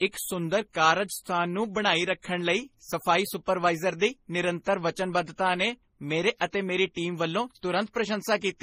ਇੱਕ ਸੁੰਦਰ ਕਾਰਜ ਸਥਾਨ ਨੂੰ ਬਣਾਈ ਰੱਖਣ ਲਈ ਸਫ਼ਾਈ ਸੁਪਰਵਾਈਜ਼ਰ ਦੀ ਨਿਰੰਤਰ ਵਚਨਬੱਧਤਾ ਨੇ ਮੇਰੇ ਅਤੇ ਮੇਰੀ ਟੀਮ ਵੱਲੋਂ ਤੁਰੰਤ ਪ੍ਰਸ਼ੰਸਾ ਕੀਤੀ।